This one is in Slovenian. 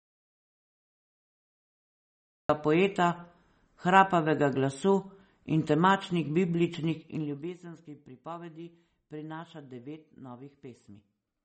poeta hrapavega glasu in temačnih bibličnih in ljubezenskih pripovedi prinaša devet novih pesmi.